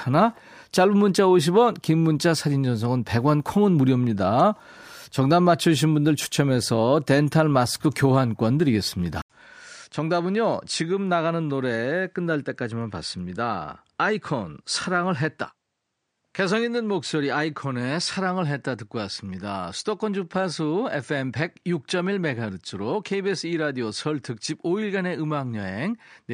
짧은 문자 50원, 긴 문자 사진 전송은 100원, 콩은 무료입니다. 정답 맞추신 분들 추첨해서 덴탈 마스크 교환권 드리겠습니다. 정답은요. 지금 나가는 노래 끝날 때까지만 봤습니다. 아이콘 사랑을 했다. 개성 있는 목소리 아이콘의 사랑을 했다 듣고 왔습니다. 수도권 주파수 FM 106.1MHz로 KBS 2라디오 설 특집 5일간의 음악여행